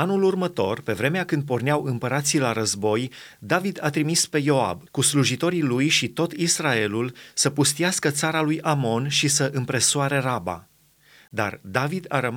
anul următor, pe vremea când porneau împărații la război, David a trimis pe Ioab cu slujitorii lui și tot Israelul să pustiască țara lui Amon și să împresoare Raba. Dar David a rămas